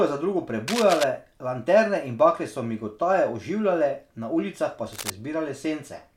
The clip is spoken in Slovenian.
za drugo prebujale, lanterne in bakle so migotaje oživljale, na ulicah pa so se zbirale sence.